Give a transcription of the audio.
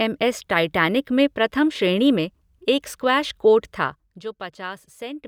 M S Titanic में प्रथम श्रेणी में एक स्क्वैश कोर्ट था, जो पचास सेंट